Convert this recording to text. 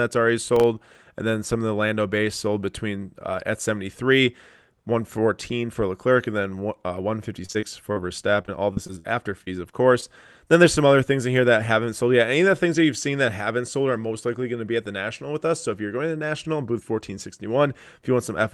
that's already sold, and then some of the Lando base sold between uh, at 73 114 for Leclerc, and then uh, 156 for Verstappen. All this is after fees, of course. Then there's some other things in here that haven't sold yet. Any of the things that you've seen that haven't sold are most likely going to be at the National with us. So if you're going to the National, booth 1461. If you want some